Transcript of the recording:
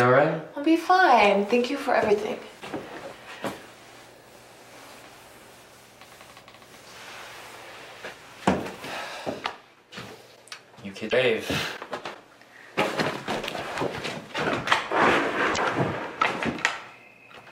alright? I'll be fine. Thank you for everything. You kids behave. You